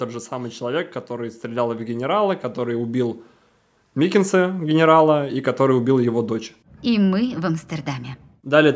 же самый человек, который стрелял в генерала, который убил Миккенса, генерала, и который убил его дочь. И мы в Амстердаме. Далее